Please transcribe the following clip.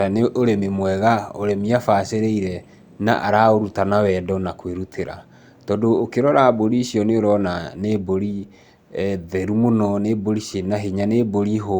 nĩ ũrĩmi mwega, ũrĩmi abacĩrĩire na araũruta na wendo na kwĩrutĩra, tondũ ũkĩrora mbũri icio nĩ ũrona nĩ mbũri theru mũno, nĩ mbũri cĩana hinya nĩ mbũri